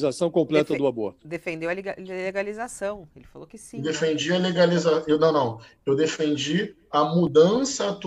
completa Defe... do aborto. Defendeu a legalização, ele falou que sim. Eu defendi a legalização, eu, não, não, eu defendi a mudança